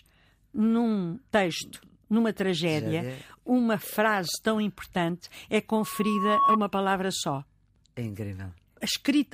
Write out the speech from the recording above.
num texto numa tragédia, é. uma frase tão importante é conferida a uma palavra só. É incrível. A escrita